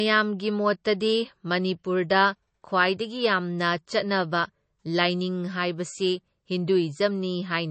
ꯃꯌꯥꯝꯒꯤ ꯃꯣꯠꯇꯗꯤ ꯃꯅꯤꯄꯨꯔꯗ ꯈ꯭ꯋꯥꯏꯗꯒꯤ ꯌꯥꯝꯅ ꯆꯠꯅꯕ ꯂꯥꯏꯅꯤꯡ ꯍꯥꯏꯕꯁꯤ ꯍꯤꯟꯗꯨꯢꯖꯝꯅꯤ ꯍꯥꯏꯅ